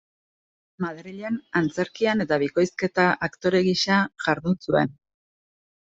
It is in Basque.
Madrilen antzerkian eta bikoizketa aktore gisa jardun zuen.